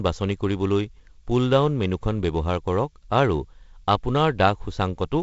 বাছনি কৰিবলৈ পুলডাউন মেন্যুখন ব্যৱহাৰ কৰক, আৰু আপোনাৰ ডাক সূচাংকটো